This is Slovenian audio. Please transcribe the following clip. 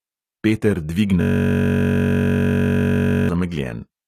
Peter dvigne zamegljen.